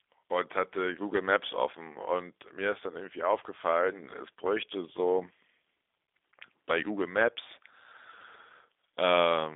und hatte Google Maps offen und mir ist dann irgendwie aufgefallen, es bräuchte so bei Google Maps ähm,